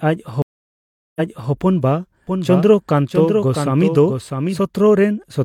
ᱟᱡ ᱦᱚᱯᱚᱱ ᱵᱟ ᱪᱚᱱᱫᱽᱨᱚ ᱠᱟᱱᱛᱚ ᱜᱚᱥᱥᱟᱢᱤ ᱫᱚ ᱥᱚᱛᱨᱚ ᱨᱮᱱ